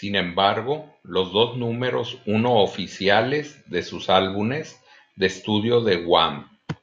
Sin embargo, los dos números uno oficiales de sus álbumes de estudio de Wham!